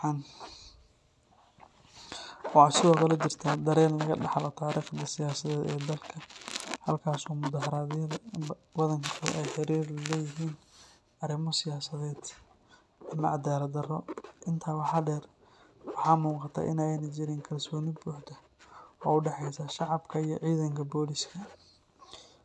dhacaan. Waxaa sidoo kale jirta dareen laga dhaxlo taariikhda siyaasadeed ee dalka, halkaas oo mudaharaadyada badankood ay xiriir la leeyihiin arrimo siyaasadeed ama cadaalad darro. Intaa waxaa dheer, waxaa muuqata in aanay jirin kalsooni buuxda oo u dhaxeysa shacabka iyo ciidanka booliska